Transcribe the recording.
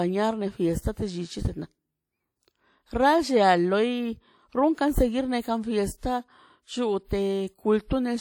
ne fiesta tichichin a xall- lia loi runka seguir ne fiesta llute kultur